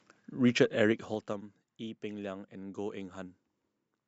Richard Eric Holttum Ee Peng Liang and Goh Eng Han